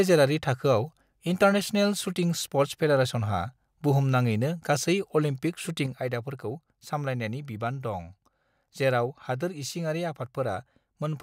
गेजेरारि थाखोआव, international shooting sport फेडारेसनहा बुहुमनाङैनो गासै अलिम्पिक शूटिं आयदाफोरखौ सामलायनायनि बिबान दं, जेराव हादोर इसिङारि आफादफोरा